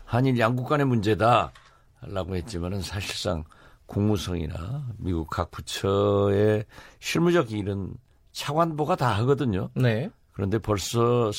한일 양국 간의 문제다라고 했지만은 사실상 국무성이나 미국 각 부처의 실무적 일은 차관보가 다 하거든요. 네. 그런데 벌써